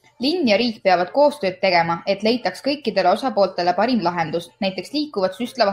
Linn ja riik peavad koostööd tegema, et leitaks kõikidele osapooltele parim lahendus, näiteks liikuvad